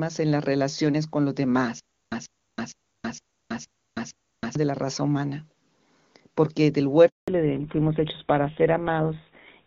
en las relaciones con los demás de la raza humana, porque del huerto del Edén fuimos hechos para ser amados